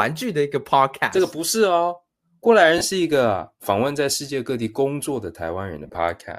玩具的一个 Podcast。这个不是哦，《过来人是一个访问在世界各地工作的台湾人的 Podcast，